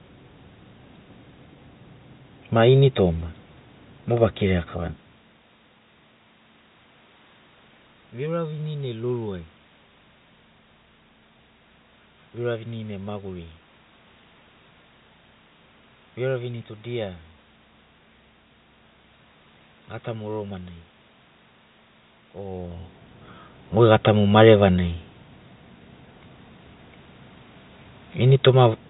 ma initoma mo bakiragia kavana veurani ne loru ai veurani. ne maguri veurani tu dia gatamu oromanai o goi gatamu marevanai initoma.